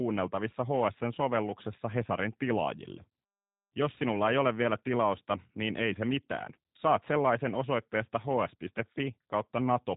kuunneltavissa HSN sovelluksessa Hesarin tilaajille. Jos sinulla ei ole vielä tilausta, niin ei se mitään. Saat sellaisen osoitteesta hs.fi kautta natopod.